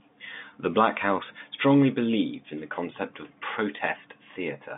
The Black House strongly believed in the concept of "Protest Theatre".